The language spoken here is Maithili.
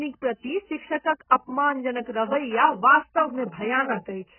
क प्रति शिक्षकक अपमानजनक रवैया वास्तवमे भयानक अछि।